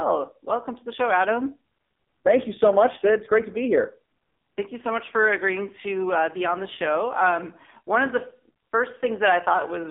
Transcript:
Welcome to the show, Adam. Thank you so much, Sid. It's great to be here. Thank you so much for agreeing to uh, be on the show. Um, one of the first things that I thought was